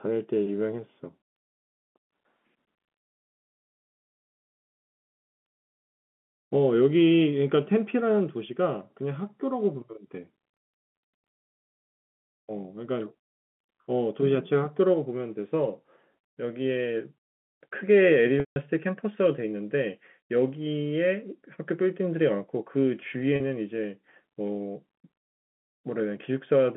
다닐 때 유명했어. 어, 여기, 그러니까 템피라는 도시가 그냥 학교라고 보면 돼. 어, 그러니까 어, 도시자치 학교라고 보면 돼서 여기에 크게 애리조나 스테이트 캠퍼스로 돼 있는데 여기에 학교 빌딩들이 많고 그 주위에는 이제 뭐 뭐라 해야 되나 기숙사들